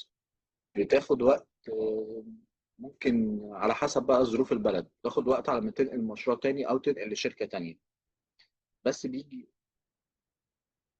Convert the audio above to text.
بتاخد وقت آه، ممكن على حسب بقى ظروف البلد تاخد وقت على ما تنقل مشروع تاني او تنقل لشركة تانية بس بيجي